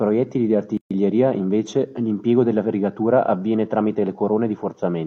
proiettili di artiglieria invece l'impegno della rigatura avviene tramite le corone di forzamento.